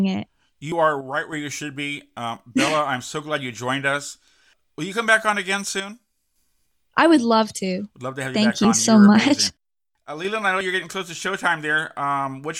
it. You are right where you should be. Uh, Bella, I'm so glad you joined us. Will you come back on again soon? I would love to. Would love to have you Thank you on. so You're much. Amazing. Leland, I know you're getting close to showtime there. Um, what's